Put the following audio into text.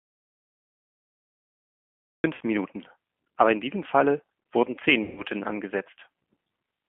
fünf Minuten, aber in diesem Falle wurden zehn Minuten angesetzt.